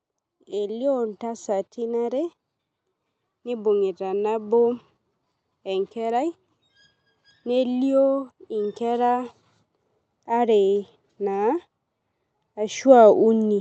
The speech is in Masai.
Elio intasatin are nibung'ita nabo enkerai nelio inkera are naa ashua uni